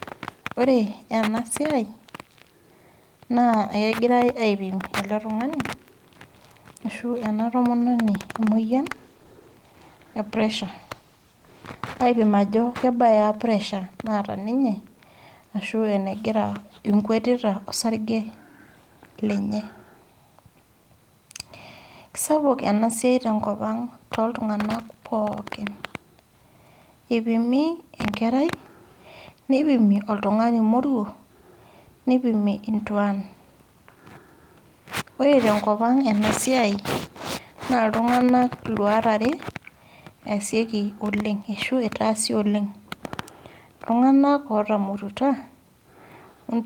ore enasiai kegirai aipim ele tung'ani ashu ena tomononi emoyian ee pressure[Ajo kebaa pressure naata too sesen lenye ashu enkwetita osarge lenye kisapuk enasiai tenkop ang too iltung'ana pookin eipimi enkerai nipimi oltung'ani moruo nipimi entuan ore tenkop ang naa iltungana eluat are eitase iltung'ana otamorutua